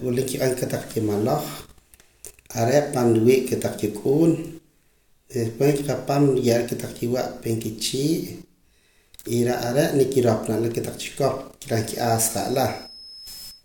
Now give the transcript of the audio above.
wila nkib'an kotaq kimaloj are' ahpa nwii' kotaq kik'un y después nkikapam nkiye'ra kotaq kiwa' pan kichii' y reh are' nikiroopana kotaq chikop reh kiasja'la